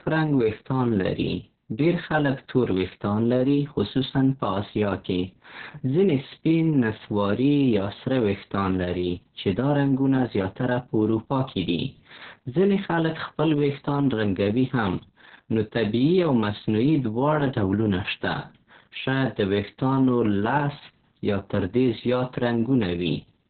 رنګ ویښتان لري. ډېر خلک تور ویښتان لري، خصوصاً په آسیا کې. ځینې سپین، نسواري، یا سره ویښتان لري، چې دا رنګونه زیاتره په اروپا کې دي. ځینې خلک خپل ویښتان رنګوي هم. نو طبیعي او مصنوعي دواړه ډولونه شته. شاید د ویښتانو لس یا تر دې زیات رنګونه وي.